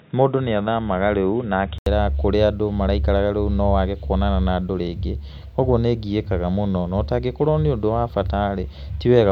mũndũ nĩ athamaga rĩu na akeraga andũ kũrĩa maraikaraga rĩu no age kũonana na andũ rĩngĩ kwa ũguo nĩngiekaga mũno na ũtangĩkorwo nĩ ũndũ wa bata rĩ, ti wega